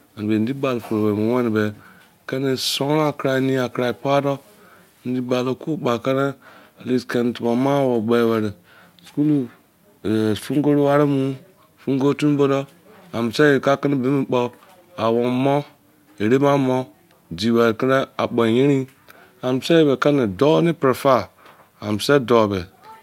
anie beh endi gbali fere be emu weni beh keni sonra kurai neingha kurai pua doh endi gbali okubo kpo akene at least keni tubo ma awou wari omu fun gov timi bo duo and bise ye kakine bemi kpo a wou mini mou erema mou diweri kene akpo be eyerein ane biseye be keni dou ne epiri fah ane bise dou be